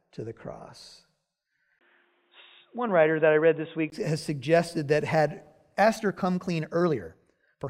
to the cross. One writer that I read this week has suggested that had Esther come clean earlier,